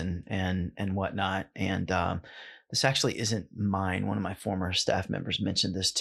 and and and whatnot, and um, this actually isn't mine. One of my former staff members mentioned this to